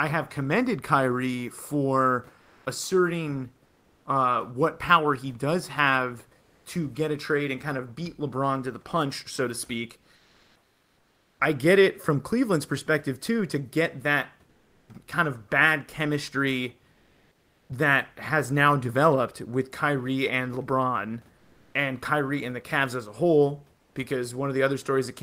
I have commended Kyrie for asserting uh, what power he does have to get a trade and kind of beat LeBron to the punch, so to speak, I get it from Cleveland's perspective too to get that kind of bad chemistry that has now developed with Kyrie and LeBron and Kyrie and the Cavs as a whole because one of the other stories that